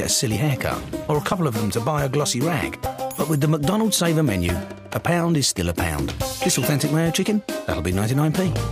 a silly haircut, or a couple of them to buy a glossy rag. But with the McDonald's Saver menu, a pound is still a pound. This authentic mayo chicken, that'll be 99p.